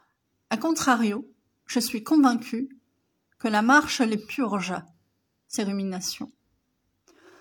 A contrario, je suis convaincue que la marche les purge, ces ruminations.